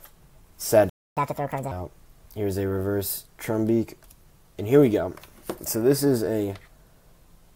Sad to have to throw cards out. Here's a reverse Trumbeak. And here we go. So this is a